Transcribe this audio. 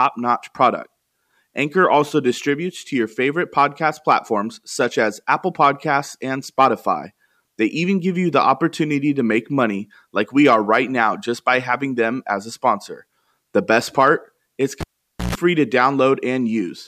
notch product. Anchor also distributes to your favorite podcast platforms such as Apple Podcasts and Spotify. They even give you the opportunity to make money like we are right now just by having them as a sponsor. The best part? It's free to download and use.